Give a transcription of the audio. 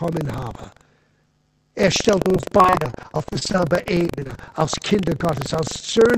bekommen haben. Er stellt uns beide auf derselben Ebene, als Kinder Gottes, als Söhne